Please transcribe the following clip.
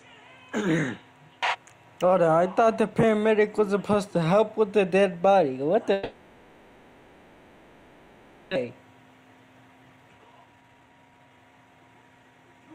Hold on, I thought the paramedic was supposed to help with the dead body. What the away.